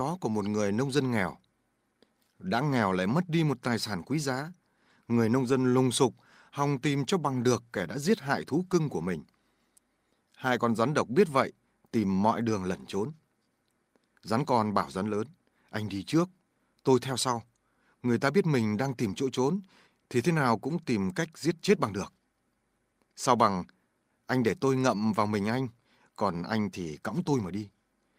chó của một người nông dân nghèo. Đã nghèo lại mất đi một tài sản quý giá. Người nông dân lùng sục, hòng tìm cho bằng được kẻ đã giết hại thú cưng của mình. Hai con rắn độc biết vậy, tìm mọi đường lẩn trốn. Rắn con bảo rắn lớn, anh đi trước, tôi theo sau. Người ta biết mình đang tìm chỗ trốn, thì thế nào cũng tìm cách giết chết bằng được. Sao bằng, anh để tôi ngậm vào mình anh, còn anh thì cõng tôi mà đi.